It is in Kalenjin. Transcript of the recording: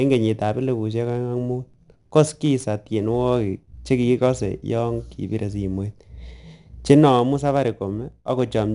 en kenyitab elfusiek o'eng ak mut, ko skiza ko tienwogik che kikose yon kibire simoit chenomu Safaricom ak kochomchin